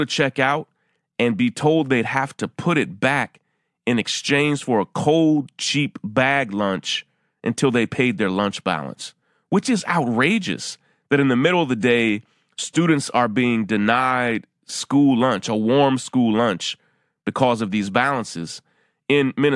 to check out, and be told they'd have to put it back in exchange for a cold, cheap bag lunch until they paid their lunch balance, which is outrageous that in the middle of the day, students are being denied school lunch, a warm school lunch, because of these balances. In